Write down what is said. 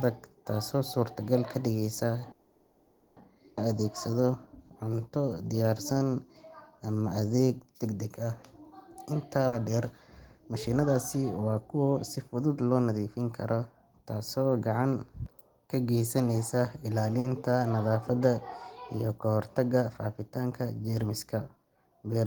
adag, taasoo suurtogal ka dhigaysa la adeegsado cunto diyaarsan ama adeeg degdeg ah. Intaa dheer, mashiinadaasi waa kuwo si fudud loo nadiifin karo, taasoo gacan ka geysanaysa ilaalinta nadaafadda iyo kahortagga faafitaanka jeermiska.